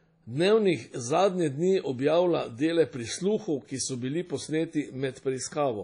Dnevnik zadnje dni objavlja dele prisluhov, ki so bili posneti med preiskavo.